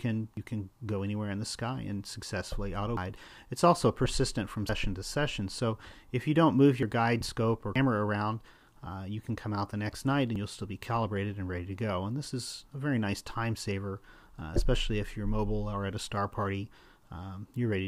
can you can go anywhere in the sky and successfully auto guide. It's also persistent from session to session, so if you don't move your guide scope or camera around uh, you can come out the next night and you'll still be calibrated and ready to go. And this is a very nice time saver, uh, especially if you're mobile or at a star party. Um, you're ready